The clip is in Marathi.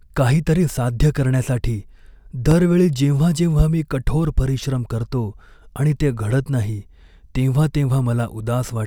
काहीतरी साध्य करण्यासाठी दर वेळी जेव्हा जेव्हा मी कठोर परिश्रम करतो आणि ते घडत नाही, तेव्हा तेव्हा मला उदास